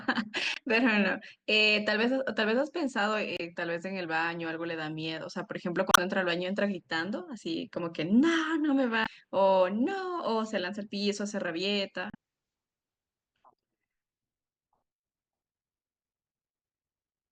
Pero no. Eh, tal vez, tal vez has pensado, eh, tal vez en el baño algo le da miedo. O sea, por ejemplo, cuando entra al baño entra gritando, así como que no, no me bañen, o no, o se lanza al piso, se rabieta.